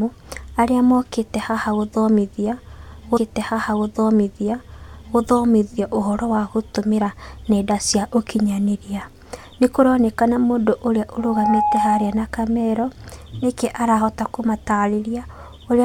arĩa mokĩte haha gũthomĩthio ũhoro wa gũtũmĩra nenda cia ũkinyanĩria, nĩ kũronekana mũndũ ũrĩa ũrũgamĩte harĩa na kamero nĩke arahota kũmatarĩrĩa ũrĩa